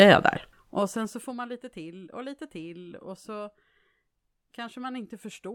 jag där. Och sen så får man lite till och lite till och så kanske man inte förstår